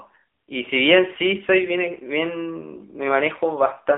Y si bien sí soy bien, bien, me manejo bastante,